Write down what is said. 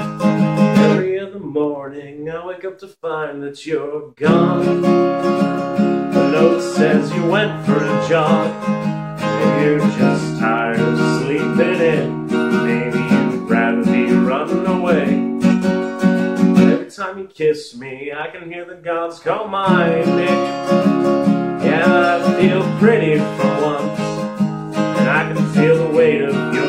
Every other morning I wake up to find that you're gone. The note says you went for a jog. And you're just tired of sleeping in. kiss me, I can hear the gods call my name. Yeah, I feel pretty for once, and I can feel the weight of